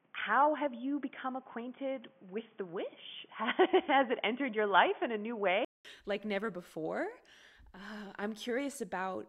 how have you become acquainted with the wish? Has it entered your life in a new way, like never before? Uh, I'm curious about